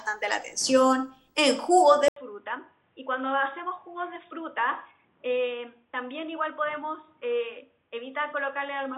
bastante la atención. En jugos de fruta. Y cuando hacemos jugos de fruta, eh, también igual podemos eh, evitar colocarle a lo